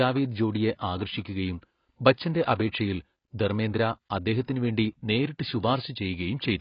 ജാവേദ് ജോഡിയെ ആകർഷിക്കുകയും ബച്ചൻ്റെ അപേക്ഷയിൽ ധർമേന്ദ്ര അദ്ദേഹത്തിന് വേണ്ടി നേരിട്ട് ശുപാർശ ചെയ്യുകയും